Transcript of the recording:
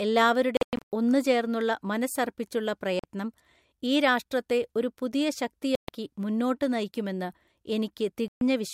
എല്ലാവരുടെയും ഒന്നുചേർന്നുള്ള മനസ്സർപ്പിച്ചുള്ള പ്രയത്നം, ഈ രാഷ്ട്രത്തെ ഒരു പുതിയ ശക്തിയാക്കി മുന്നോട്ട് നയിക്കുമെന്ന് എനിക്ക് തികഞ്ഞ